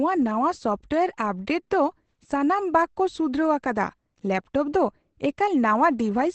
ᱱᱟᱶᱟ software update ᱫᱚ ᱥᱟᱱᱟᱢ ᱵᱟᱜ ᱠᱚ ᱥᱩᱫᱷᱨᱟᱹᱣ ᱟᱠᱟᱫᱟ ᱾ ᱞᱮᱹᱯᱴᱚᱯ ᱫᱚ ᱮᱠᱟᱞ ᱱᱟᱶᱟ ᱰᱤᱵᱷᱟᱭᱤᱥ